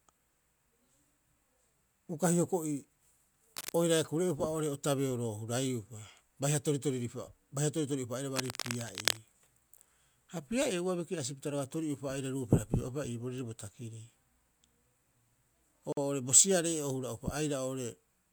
uka hioko'i oiraae kure'upa o taberoo huraiiupa, baiha toritoriri, toritori'upa baari pia'ii. Ha pia'ii ua biki'asipita roga'a tori'upa aira ruuperapiu'aapa iiboorire bo takirii. Oore bo si'aree'o hura'upa aira oo'ore